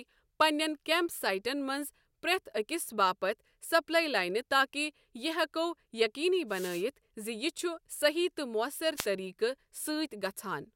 پنِنٮ۪ن camp سایٹن منٛز پرٛٮ۪تھ أکِس باپتھ سپلائی لاینہ تاکہ یہ ہٮ۪کو یٔقیٖنی بنٲیتھ ز یہ چھ صحیح تہٕ مؤثر طریقہٕ سۭتۍ گژھان۔